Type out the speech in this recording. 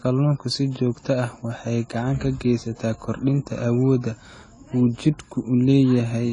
kalluunka si joogto ah waxay gacan ka geysataa kordhinta awoodda uu jidhku u leeyahay